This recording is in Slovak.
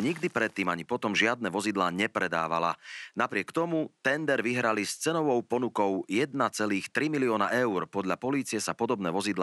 nikdy predtým ani potom žiadne vozidlá nepredávala. Napriek tomu tender vyhrali s cenovou ponukou 1,3 milióna eur. Podľa polície sa podobné vozidlá